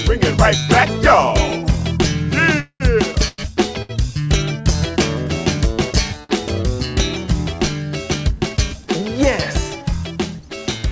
bring it right back, y'all. Yeah. Yes!